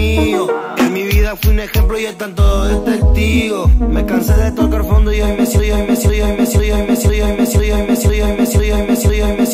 mío. Fui un ejemplo y están todos de Me cansé de tocar fondo y hoy me siento